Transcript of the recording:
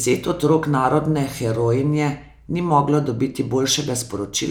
Deset otrok narodne herojinje ni moglo dobiti boljšega sporočila